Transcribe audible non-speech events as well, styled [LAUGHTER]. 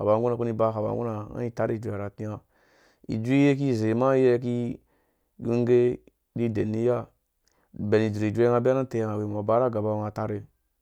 haba ngu ra nga kuni ba haba nguranga ngai tarhe ijuee ha ro na tiya ijui ye kize ma yɛ ki wuge ki den bɛn idzurh ijuee nga ba nu tɛnga [UNINTELLIGIBLE] aba na gaba ngɔ na mana tare